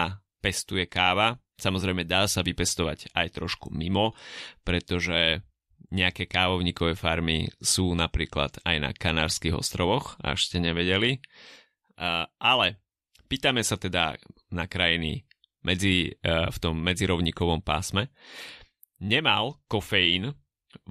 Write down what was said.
sa pestuje káva. Samozrejme dá sa vypestovať aj trošku mimo, pretože nejaké kávovníkové farmy sú napríklad aj na Kanárskych ostrovoch, až ste nevedeli. Ale pýtame sa teda na krajiny medzi, e, v tom medzirovníkovom pásme. Nemal kofeín